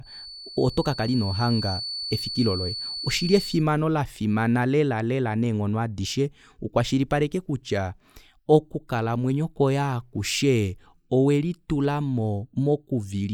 otokakala inohanga efikilo loye oshili efimano lafimana lela lela neenghono adishe ukwashilipaleke kutya okukala mwenyo kwoye akushe owelitulamo mokuvilikila